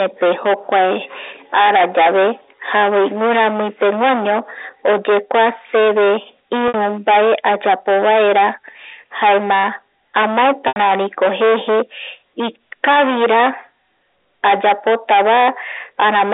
jokuae ara yave jaema guiramui peguaño oyekua seve iru mbae ayapovaera jaema amaetarariko jeje ikavira ayapotavae aramoete